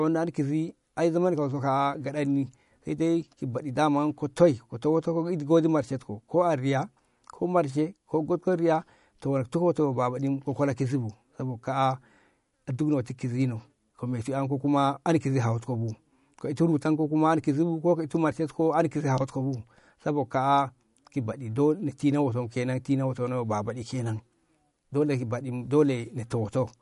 hawonno an kizi ai zaman kauso kaa'a gyaɗanni sai dai ki baɗi daman ki toi ka tai wo'oto gidi idi marshenko ko a riya ko got ko marshe na ka tiko wo'oto ki babaɗi ka kola kizi bu sabo kaa'a a dukk neti kizi no ka metu ƴanko kuma an kizi hawon ko bu ka itu rutan ko an kizi bu ko ka itu marshenko an kizi hawo ka bu sabo kaa'a ki baɗi dole na tishe wo'oto hawono na tina wo'oto yo babaɗi kenan dole ki baɗi dole na tina